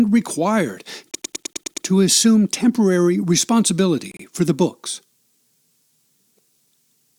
required to assume temporary responsibility for the books.